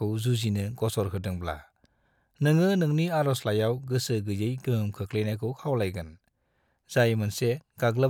जुजिनो गसर होदोंब्ला, नोङो नोंनि आर'जलाइयाव गोसो गैयै गोहोम गोग्लैनायखौ खावलायगोन, जाय मोनसे